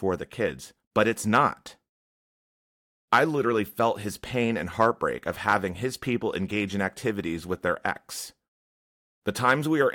for the kids. But it's not. I literally felt his pain and heartbreak of having his people engage in activities with their ex. The times we are